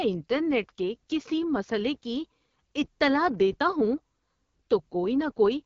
internet کے کسی مسئلے کی اطلاع دیتا ہوں تو کوئی نہ کوئی